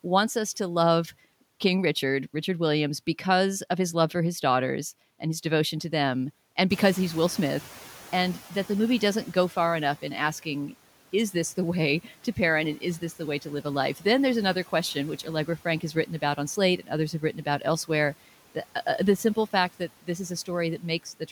wants us to love King Richard, Richard Williams, because of his love for his daughters and his devotion to them, and because he's Will Smith, and that the movie doesn't go far enough in asking, is this the way to parent and is this the way to live a life? Then there's another question, which Allegra Frank has written about on Slate and others have written about elsewhere. The, uh, uh the simple fact that this is a story that makes the